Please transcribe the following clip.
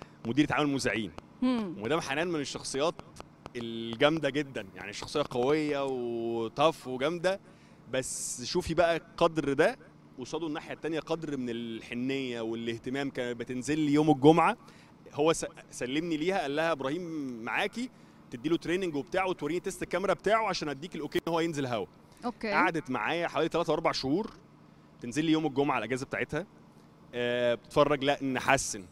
مديره عام المذيعين ومدام حنان من الشخصيات الجامده جدا يعني شخصيه قويه وطف وجامده بس شوفي بقى القدر ده قصاده الناحيه الثانيه قدر من الحنيه والاهتمام كانت بتنزل لي يوم الجمعه هو سلمني ليها قال لها ابراهيم معاكي تدي له تريننج وبتاع وتوريني تيست الكاميرا بتاعه عشان اديك الاوكي ان هو ينزل هوا اوكي قعدت معايا حوالي 3 4 شهور تنزل لي يوم الجمعه الاجازه بتاعتها أه بتتفرج لا نحسن